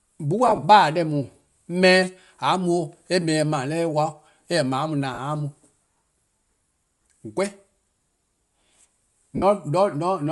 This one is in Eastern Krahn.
gba-dih :daa:a 'ye mu, eh mu-eh dih :kpon 'de eh 'kwa, eh-: mor-: a 'ye :na a 'ye mu. 'Gweh, :mor